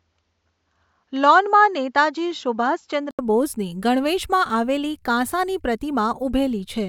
લૉનમાં નેતાજી સુભાષચંદ્ર બોઝની ગણવેશમાં આવેલી કાંસાની પ્રતિમા ઊભેલી છે.